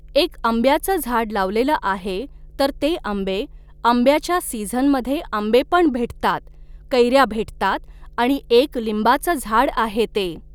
एक आंब्याचं झाड लावलेलं आहे तर ते आंबे, आंब्याच्या सिझनमध्ये आंबेपण भेटतात, कैऱ्या भेटतात आणि एक लिंबाचं झाड आहे ते